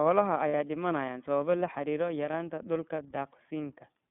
Xoolaha ayaa dhimanaya sabab la xiriira yaraanta dhulka daaqsinka.